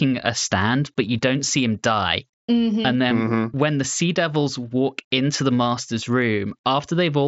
a stand, but you don't see him die. Mm-hmm. And then mm-hmm. when the Sea Devils walk into the Master's room, after they've all